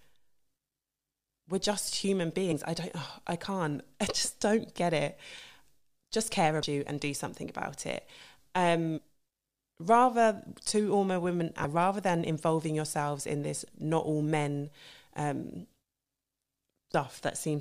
we're just human beings. I don't, oh, I can't, I just don't get it. Just care issue and do something about it. Um, rather to all my women out rather than involving yourselves in this not all men um, stuff that seems